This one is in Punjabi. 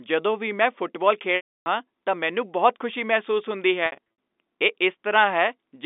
ਜਦੋਂ ਵੀ ਮੈਂ ਫੁੱਟਬਾਲ ਖੇਡਦਾ ਹਾਂ ਤਾਂ ਮੈਨੂੰ ਬਹੁਤ ਖੁਸ਼ੀ ਮਹਿਸੂਸ ਹੁੰਦੀ ਹੈ। ਇਹ ਇਸ ਤਰ੍ਹਾਂ ਹੈ